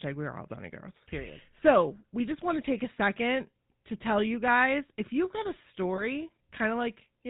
we are all Donnie girls. Period. So we just want to take a second to tell you guys if you've got a story, kind of like, you